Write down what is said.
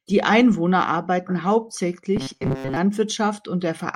Die Einwohner arbeiten hauptsächlich in der Landwirtschaft und der